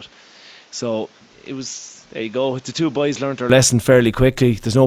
it. So it was there you go. The two boys learned their lesson fairly quickly. There's no